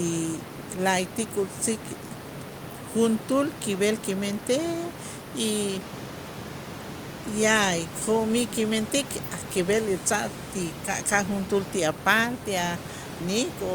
ti la'ayti' kutz'ik juntuul kib'el kimentej y ya jo'mij kimentik a' kib'el itza' ti ka' ka' juntuul ti a' paal ti a' o